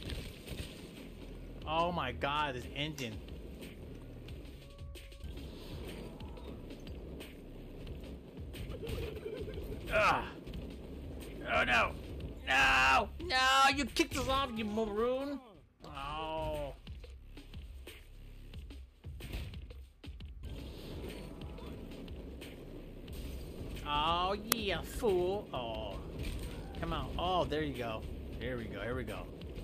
Oh my god, this engine. Ah! Oh no! No! No! You kicked us off, you maroon! Oh, yeah, fool. Oh, come on. Oh, there you go. Here we go. Here we go.